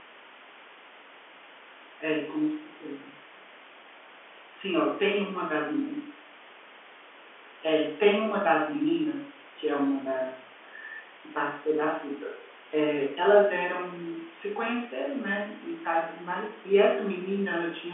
É, com certeza. Sim, ó, tem uma das, meni- é, tem uma das meninas, que é uma das que participou da fita. É, elas eram, se conheceram, né, e tal e tudo mais. E essa menina, ela tinha